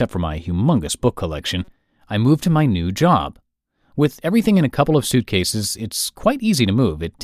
for my humongous book collection, I moved to my new job. With everything in a couple of suitcases, it's quite easy to move. It